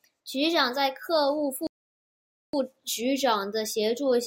局长在常务副局长的协助